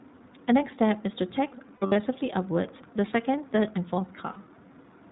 a next step is to tax progressively upwards the second third and fourth car